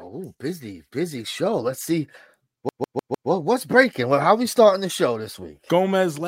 ooh, busy, busy show. Let's see. Well, what's breaking? Well, how are we starting the show this week? Gomez,